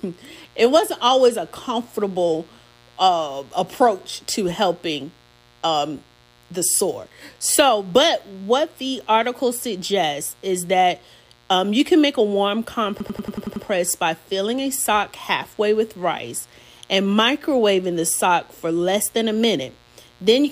it wasn't always a comfortable uh, approach to helping um, the sore. So, but what the article suggests is that um, you can make a warm compress by filling a sock halfway with rice and microwaving the sock for less than a minute. Then you